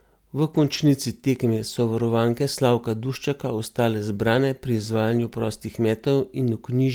V končnici tekme so varovanke Slavka Duščaka ostale zbrane pri izvajanju prostih metov in vknjižile